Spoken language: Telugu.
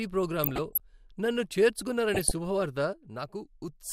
ప్రోగ్రామ్లో నన్ను చేర్చుకున్నారనే శుభవార్త నాకు